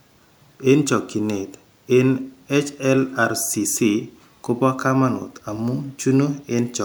eng' chokchinet eng' HLRCC ko bo kamanut amu chunu eng'